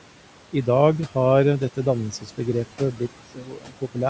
I dag har dette dannelsesbegrepet blitt oe populært.